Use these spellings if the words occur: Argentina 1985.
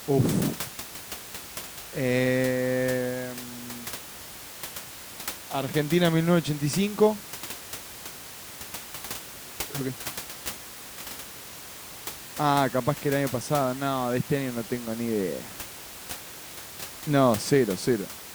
Uf. Em, Argentina 1985. Creo que- Ah, capaz que el año pasado. No, de este año no tengo ni idea. No, cero, cero.